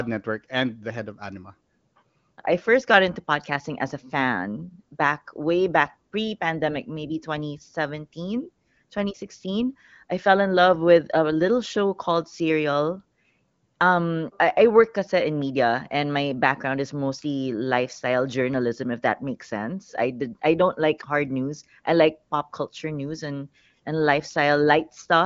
Network and the head of Anima? I first got into podcasting as a fan back way back pre pandemic, maybe 2017, 2016. I fell in love with a little show called Serial. Um, I, I work a in media and my background is mostly lifestyle journalism, if that makes sense. I did I don't like hard news. I like pop culture news and, and lifestyle light stuff.